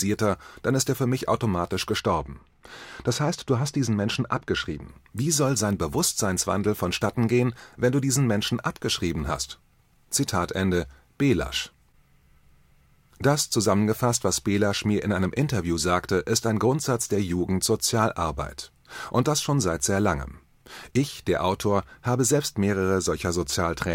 dann ist er für mich automatisch gestorben. Das heißt, du hast diesen Menschen abgeschrieben. Wie soll sein Bewusstseinswandel vonstatten gehen, wenn du diesen Menschen abgeschrieben hast? Zitat Ende. Belasch. Das zusammengefasst, was Belasch mir in einem Interview sagte, ist ein Grundsatz der Jugendsozialarbeit. Und das schon seit sehr langem. Ich, der Autor, habe selbst mehrere solcher Sozialtrainings